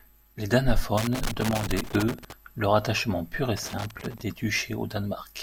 Les danophones demandaient, eux, le rattachement pur et simple des duchés au Danemark.